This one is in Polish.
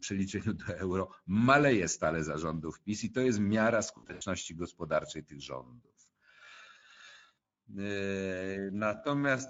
przeliczeniu do euro maleje stale za rządów PiS i to jest miara skuteczności gospodarczej tych rządów. E, natomiast